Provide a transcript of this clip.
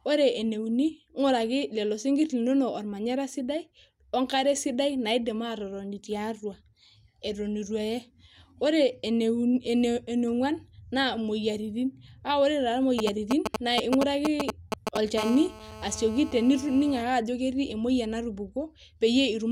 Ore ene uni naa ing'uraki lelo sinkirr linono ormanyarra sidai o nkare sidai naidim atotoni tiatua eton itu eye. Ore ene onkuan, naa imoyiaritin a ore taa imoyiaritin naa ing'uraki olchani asioki tenining' ajo ketii emoyian natupukuo peyie